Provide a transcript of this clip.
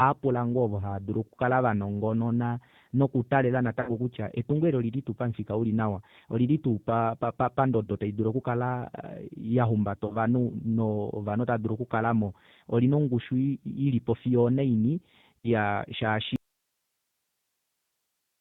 ohaapula ngoo ovo haadulu oku kala vanongonona noku talela natango kutya etungo eli olili tuu pamufika uli nawa olili tuu paa pa pandodo taidulu okukala yahumbata ovanhu noo ovanhu otava dulu okukalamo olina ongushu ilipo fiyo onaini iyaa shaashi